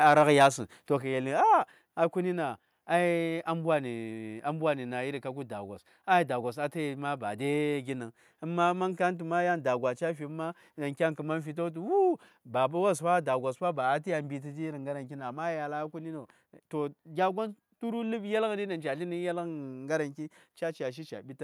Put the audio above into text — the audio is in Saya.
a rag ya:sən kəa yelli ai kunni ginha, ai “a mbwa nh a mbwa nh nah kə da:gwos”, ai-da:gwos a-ta yi mbwa-gən boll ɓastə, yan da:gwa ca: rag ya:sə vhn, se kyan kə mhan fyi to-ta: wul tu baba wos a ta-ya: mbi tə th ŋarankyn vhn ‘amma’ ya:l a yell ku’nin oh. To gya gwon, nh durgə yel-gən dan ca: stl nh yel-gən ŋarankəi ca:shi ca:ɓital